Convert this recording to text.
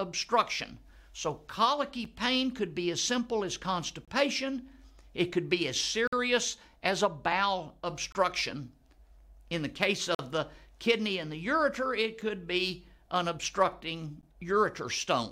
obstruction. So, colicky pain could be as simple as constipation, it could be as serious as a bowel obstruction in the case of the kidney and the ureter, it could be an obstructing ureter stone.